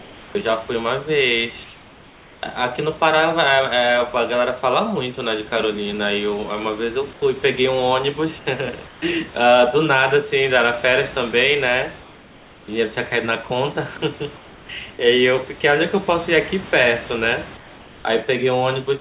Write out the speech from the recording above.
Eu já fui uma vez. A- Aqui no Pará, é, é, a galera fala muito, né, de Carolina. E eu, uma vez eu fui, peguei um ônibus, ah, do nada, assim, era férias também, né? Dinheiro tinha caído na conta. E aí eu fiquei, olha que eu posso ir aqui perto, né? Aí peguei um ônibus